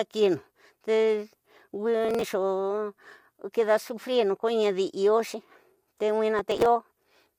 kiñinu ni xoo kida sufreni kosadi, iyo nxu nuina te iyo